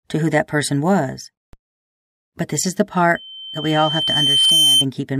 to who that person was. But this is the part that we all have to understand and keep in